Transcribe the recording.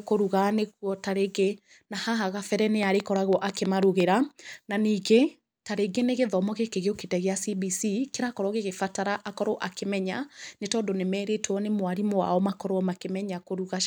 kũruga nĩguo tarĩngĩ na haha gabere nĩye arĩkoragwo akĩmarugĩra. Na ningĩ, tarĩngĩ nĩ gĩthomo gĩkĩ gĩũkĩte gĩa CBC, kĩrakorwo gĩkĩbatara akorwo akĩmenya, nĩ tondũ nĩ merĩtwo nĩ mwarimũ wao makorwo makĩmenya kũruga